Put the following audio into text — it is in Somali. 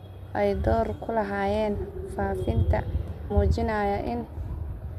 ay door ku lahaayeen faafinta muujinaya in